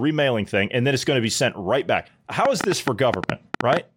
remailing thing, and then it's going to be sent right back. How is this for government, right?